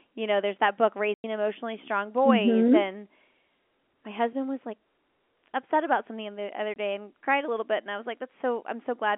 you know there's that book raising emotionally strong boys mm-hmm. and my husband was like upset about something the other day and cried a little bit and I was like that's so I'm so glad